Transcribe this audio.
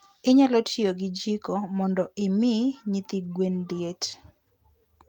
inyalo tiyo gi jiko mondo imii nyithi gwen liet